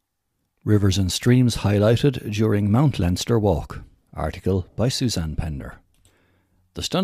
Rivers and Streams Highlighted During Mount Leinster Walk, article by Suzanne Pender. The stunning